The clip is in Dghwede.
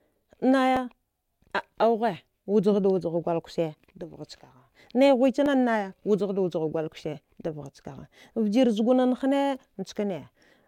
naya augha wujghad wujgha kwalgushe davgha kagha naighwichana naya wujghada wuja gulkkushe davgha kagha vjir zgunan hne njkane